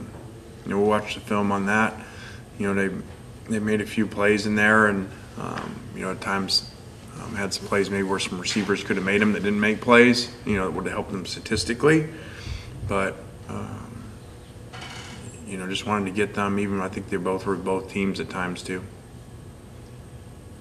you know, we'll watch the film on that. You know, they, they made a few plays in there, and, um, you know, at times um, had some plays maybe where some receivers could have made them that didn't make plays. You know, that would have helped them statistically. But um, you know, just wanted to get them. Even I think they both were both teams at times too.